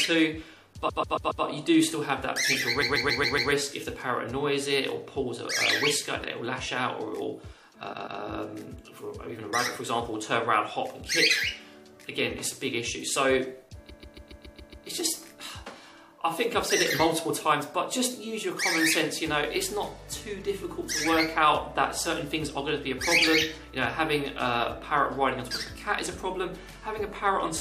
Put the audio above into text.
to, but you do still have that potential risk if the parrot annoys it or pulls a, a whisker it will lash out or, or um, even a rabbit, for example, will turn around, hop and kick again, it's a big issue. So it's just, I think I've said it multiple times, but just use your common sense, you know, it's not too difficult to work out that certain things are gonna be a problem. You know, having a parrot riding on top of a cat is a problem. Having a parrot on